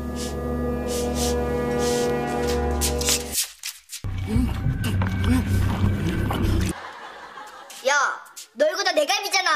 야, 너 이거 다 내갈비잖아.